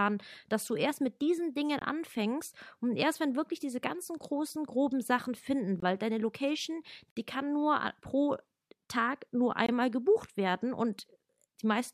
dass du erst mit diesen Dingen anfängst und erst wenn wirklich diese ganzen großen, groben Sachen finden, weil deine Location, die kann nur pro Tag nur einmal gebucht werden und die meisten